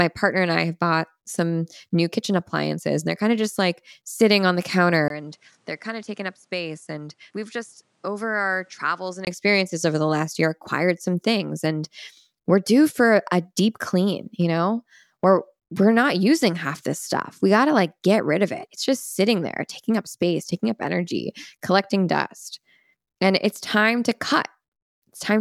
my partner and i have bought some new kitchen appliances and they're kind of just like sitting on the counter and they're kind of taking up space and we've just over our travels and experiences over the last year acquired some things and we're due for a deep clean you know we're we're not using half this stuff. We got to like get rid of it. It's just sitting there, taking up space, taking up energy, collecting dust. And it's time to cut, it's time